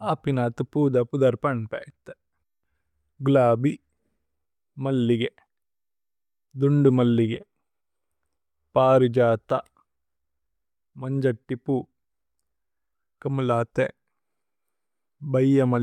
ആപിനഥ് പൂധ് അപുദര്പന് പഏഹ്ഥ। ഗുലബി മല്ലിഗേ ദുന്ദുമല്ലിഗേ പരിജഥ മന്ജതിപു। കമലഥേ ബൈയമല്ലിഗേ